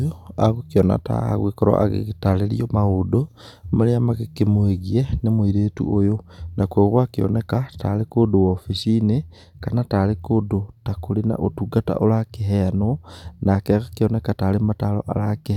ũyũ agũkĩona ta agũgĩkorwo agĩtarirĩrio maũndũ marĩa magĩkĩmũĩgiĩ nĩ mũirĩtu ũyũ. Na kuo gũgakĩoneka ta rĩ kũndũ obici-inĩ, kana ta rĩ kũndũ ta kũrĩ na ũtungata ũrakĩheanwo. Nake agakĩoneka tarĩ mataro arakĩheyo.